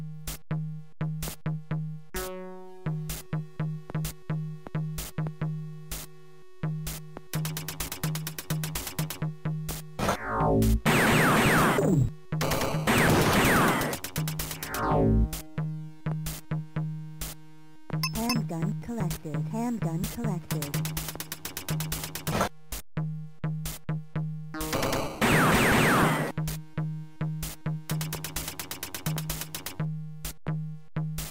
Handgun collected. Handgun collected.